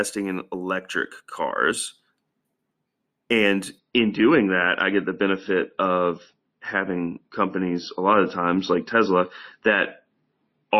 investing in electric cars. And in doing that, I get the benefit of having companies a lot of times like Tesla that